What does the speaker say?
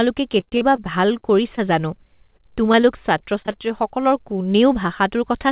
তোমালোকে কেতিয়াবা ভাল কৰিছা জানো? তোমালোক ছাত্ৰ ছাত্ৰীসকলৰ কোনেও ভাষাটোৰ কথা